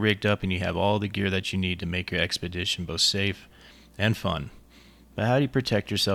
rigged up and you have all the gear that you need to make your expedition both safe and fun. But how do you protect yourself